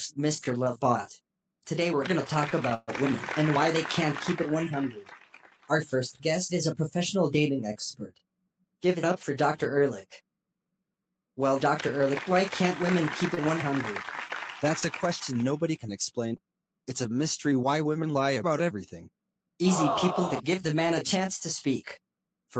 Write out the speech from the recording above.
Mr. Lovebot. Today we're gonna talk about women and why they can't keep it 100. Our first guest is a professional dating expert. Give it up for Dr. Ehrlich. Well, Dr. Ehrlich, why can't women keep it 100? That's a question nobody can explain. It's a mystery why women lie about everything. Easy people to give the man a chance to speak. For